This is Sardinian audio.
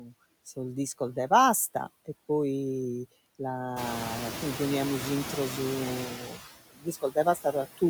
sos discos de pasta, e poi bi poniamus intro su discos de pasta